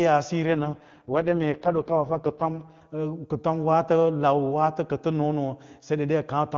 yaa siyiyara nə weɗa mee kaddo kawa tha kadtom waato lau waato ka ta noona sai dai a kaa